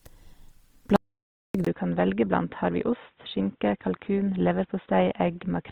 du kan velge blant har vi ost, skinke, kalkun, leverpostei, egg,